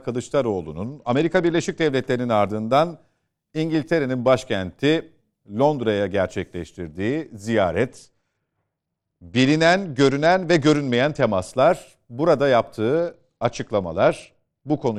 Kılıçdaroğlu'nun Amerika Birleşik Devletleri'nin ardından İngiltere'nin başkenti Londra'ya gerçekleştirdiği ziyaret bilinen, görünen ve görünmeyen temaslar. Burada yaptığı açıklamalar bu konuyu